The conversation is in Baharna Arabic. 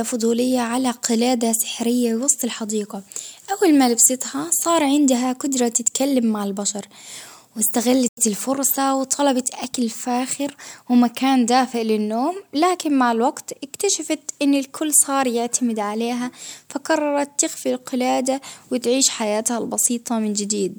فضولية على قلادة سحرية وسط الحديقة، أول ما لبستها صار عندها قدرة تتكلم مع البشر، إستغلت الفرصة وطلبت أكل فاخر ومكان دافئ للنوم ،لكن مع الوقت إكتشفت إن الكل صار يعتمد عليها، فقررت تخفي القلادة وتعيش حياتها البسيطة من جديد.